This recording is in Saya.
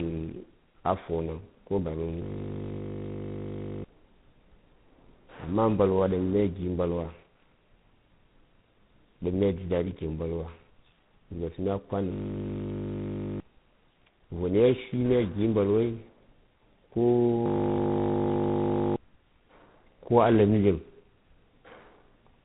a fuŋ ɗaŋ mya man amma mbalwa ɗaŋ mya gi mbalwa ɗaŋ mya ji daɗi gighən mbalwa gos mya kwan nə von ya shi mya gi mbalwai ko a ləpm lipm